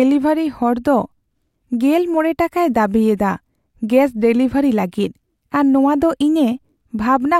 delivery ᱦᱚᱲᱫᱚ ᱕᱐ ᱴᱟᱠᱟᱭ ᱫᱟᱹᱵᱤ ᱮᱫᱟ ᱜᱮᱹᱥ ᱰᱮᱞᱤᱵᱷᱟᱨᱤ ᱞᱟᱹᱜᱤᱫ ᱟᱨ ᱱᱚᱶᱟᱫᱚ ᱤᱧᱮ ᱵᱷᱟᱵᱽᱱᱟ